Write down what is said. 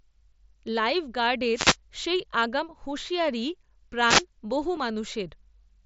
লাইফগার্ডের সেই আগাম হুঁশিয়ারিই, প্রাণ, বহু মানুষের